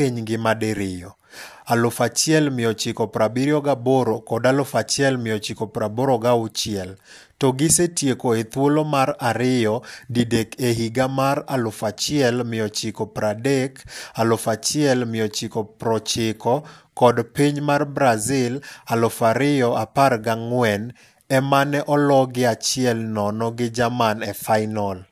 piny ngima di riyo - 1978 kod 1986 - to gisetieko ethuolo mar ariyo didek e higa mar1930, 1990 kod piny mar Brazil 2014, emane ologie 1-0 gi Jerman e fainol.